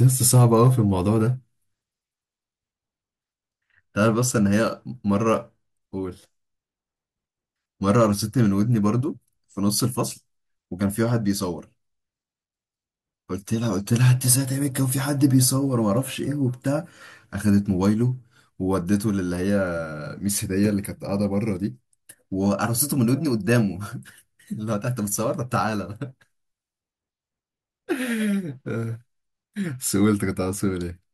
لسه صعبه قوي في الموضوع ده تعرف بس ان هي مره قول مره قرصتني من ودني برضو في نص الفصل وكان في واحد بيصور قلت لها قلت لها انت ازاي تعمل كان في حد بيصور وما اعرفش ايه وبتاع اخدت موبايله وودته للي هي ميس هديه اللي كانت قاعده بره دي وقرصته من ودني قدامه اللي هو تحت بتصور طب تعالى سئلت كنت عاوز اسال ايه